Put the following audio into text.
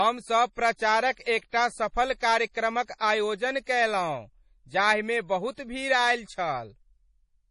हमसभ प्रचारक एकटा सफल कार्यक्रमक आयोजन कयलहुँ जाहिमे बहुत भीड़ आयल छल।